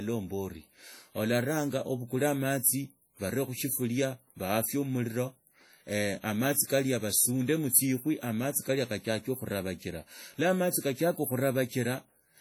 olalomba orie olaranga obukule amatsi karee khushiela ohare omula amatsi kalia basundemo tsikhusi amatsi kalia katsiake khurabakhila iwa amatsi katsiaka khurabashila